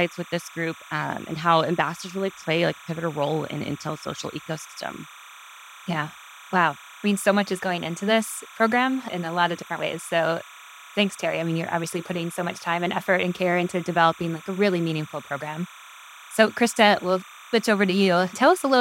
with this group um, and how ambassadors really play like a pivotal role in Intel's social ecosystem. Yeah. Wow. I mean, so much is going into this program in a lot of different ways. So thanks, Teri. I mean, you're obviously putting so much time and effort and care into developing like a really meaningful program. So, Krista, we'll switch over to you. Tell us a little